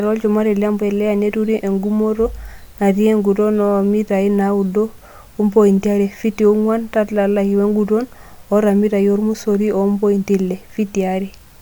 olchumati lempulia, neturi engumotand naatit enguton oand mitai naboand ompointi are(fitii ong'uan) telalai, wenguton oand mitai ormosori ompointi ile(fitii are).